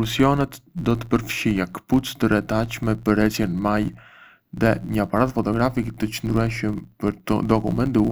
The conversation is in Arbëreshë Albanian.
ekskursionet, do të përfshija këpucë të rehatshme për ecje në mal dhe një aparat fotografik të çëndrueshëm për të dokumentuar